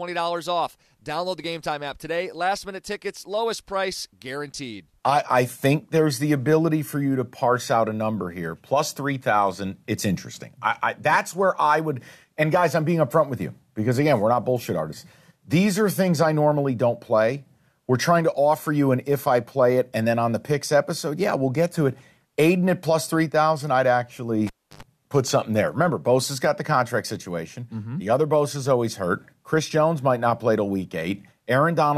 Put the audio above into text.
$20 off. Download the Game Time app today. Last minute tickets, lowest price guaranteed. I, I think there's the ability for you to parse out a number here. Plus 3,000, it's interesting. I, I, that's where I would, and guys, I'm being upfront with you because again, we're not bullshit artists. These are things I normally don't play. We're trying to offer you an if I play it, and then on the picks episode, yeah, we'll get to it. Aidan at plus 3,000, I'd actually put something there. Remember, Bosa's got the contract situation. Mm-hmm. The other Bosa's always hurt. Chris Jones might not play till week eight. Aaron Donald's